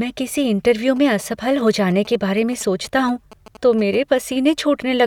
मैं किसी इंटरव्यू में असफल हो जाने के बारे में सोचता हूँ तो मेरे पसीने छूटने